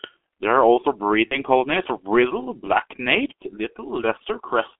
There are also breeding colonies of bridled, black-naped, little, lesser crested